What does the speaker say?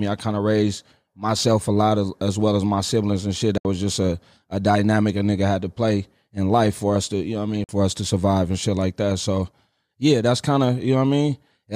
me? I kind of raised myself a lot as, as well as my siblings and shit. That was just a a dynamic a nigga had to play in life for us to you know what I mean for us to survive and shit like that. So yeah, that's kind of you know what I mean.